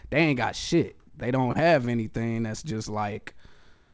they ain't got shit. They don't have anything that's just like